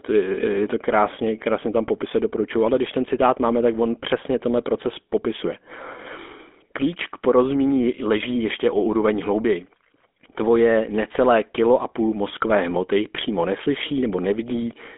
je, je to krásně, krásně tam popisuje, doporučuju, ale když ten citát máme, tak on přesně tenhle proces popisuje. Klíč k porozumění leží ještě o úroveň hlouběji. Tvoje necelé kilo a půl mozkové hmoty přímo neslyší nebo nevidí